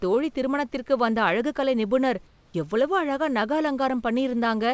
தோழி திருமணத்திற்கு வந்த அழகு கலை நிபுணர் எவ்வளவு அழகா நக அலங்காரம் பண்ணி இருந்தாங்க